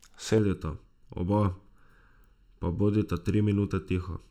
Sedita, oba, pa bodita tri minute tiho.